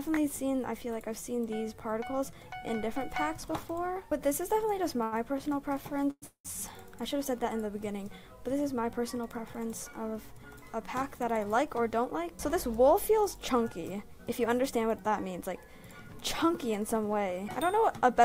definitely seen, I feel like I've seen these particles in different packs before, but this is definitely just my personal preference. I should have said that in the beginning, but this is my personal preference of a pack that I like or don't like. So this wool feels chunky, if you understand what that means, like chunky in some way. I don't know a better